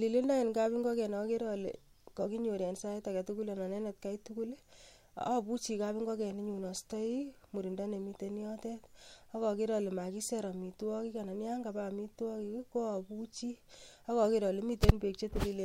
Tililindo en kapingogen agere ale kakinyoor en Sait agetugul anan ko en etkai tugul. Abuchi kap ingogen astoi murindo nemiten yootet ak agere ale makiseer amitwoogik ak yon kabaa amitwoogiik ko abuche ak ageer ale miten beek chetililen